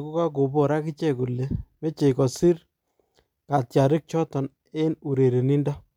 kokakobor akichek kole mechei kosir katyarik chotok eng urerindo